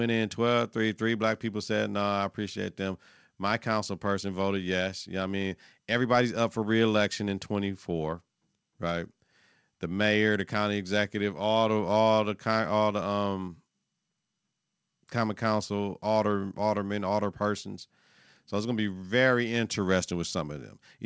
in 12 3. Three black people said, no, nah, I appreciate them. My council person voted yes. You know what I mean? Everybody's up for reelection in 24, right? the mayor, the county executive, all the all the all the um common council, alder aldermen, alder persons. So it's gonna be very interesting with some of them.